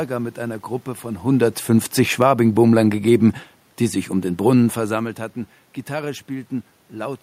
Ärger mit einer Gruppe von 150 Schwabingbummlern gegeben, die sich um den Brunnen versammelt hatten, Gitarre spielten, laut